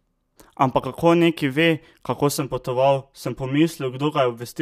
Ampak kako neki ve, kako sem potoval, sem pomislil, kdo ga je obvestil?